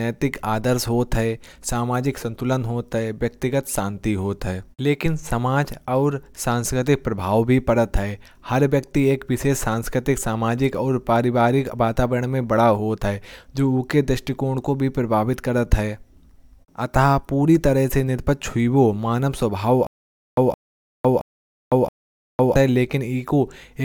नैतिक आदर्श होता है सामाजिक संतुलन होता है। व्यक्तिगत शांति होती है लेकिन समाज और सांस्कृतिक प्रभाव भी पड़ता है। हर व्यक्ति एक विशेष सांस्कृतिक सामाजिक और पारिवारिक वातावरण में बड़ा होता है। जो उसके दृष्टिकोण को भी प्रभावित करता है। अत पूरी तरह से निर्माण हुई वो मानव स्वभाव है। लेकिन इनको